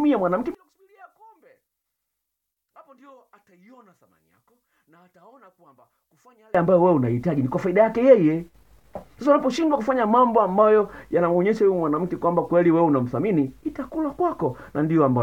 mwanamke bila kusubiria kombe. Hapo ndio ataiona thamani yako na ataona kwamba kufanya yale ambayo wewe unahitaji ni kwa faida yake yeye. Sasa unaposhindwa kufanya mambo ambayo yanamwonyesha huyu mwanamke kwamba kweli wewe unamthamini, itakula kwako, na ndio ambayo